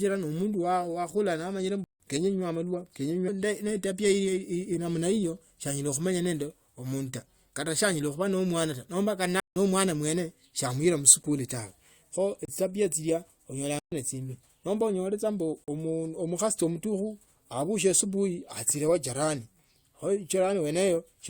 Sichila ne mundu wa khula namanyanya kenya enyewe malwa kenya enywe kenya enywe injaka nonyola enywe omundu uli naye etabia enamna hiyo sasa anyola khumenya na omundu taa kata sa anyala khuba na omwama taa nomba naba ne omwana mwene saa amwila musikuli tawe khoi chitabia chila onyolanga ne chimbi nomba onyole mbu omukhasi cha omutukhu abushire asubuhi achine wajirani kho achibe bweneyo